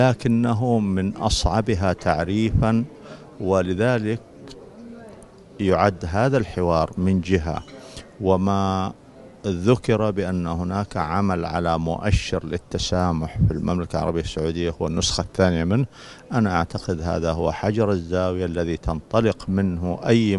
لكنه من اصعبها تعريفا ولذلك يعد هذا الحوار من جهه وما ذكر بأن هناك عمل على مؤشر للتسامح في المملكة العربية السعودية هو النسخة الثانية منه أنا أعتقد هذا هو حجر الزاوية الذي تنطلق منه أي